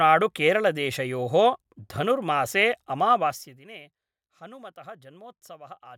तमिलनाडुकेरलदेशयोः. धनुर्मासे अमावस्यादिने हनुमतः जन्मोत्सवः